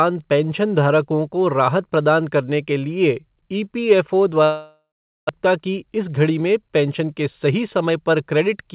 पेंशनधारकों को राहत प्रदान करने के लिए ईपीएफओ द्वारा आवश्यकता की इस घड़ी में पेंशन के सही समय पर क्रेडिट